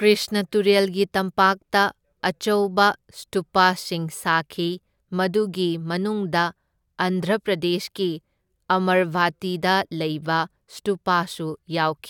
ꯀ꯭ꯔꯤꯁꯅ ꯇꯨꯔꯦꯜꯒꯤ ꯇꯝꯄꯥꯛꯇ ꯑꯆꯧꯕ ꯁ꯭ꯇꯨꯞꯁꯤꯡ ꯁꯥꯈꯤ, ꯃꯗꯨꯒꯤ ꯃꯅꯨꯡꯗ ꯑꯟꯙ꯭ꯔ ꯄ꯭ꯔꯗꯦꯁꯀꯤ ꯑꯃꯔꯚꯇꯤꯗ ꯂꯩꯕ ꯁ꯭ꯇꯨꯄꯁꯨ ꯌꯥꯎꯈꯤ꯫